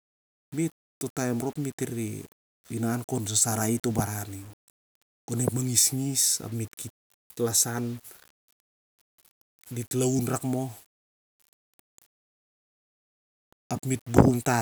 ap toh taem rop me't re inan kon sasarai itoh baran ning. Kon ep mangisngis ap me't lasan dit laun rak moh ap me't burun tat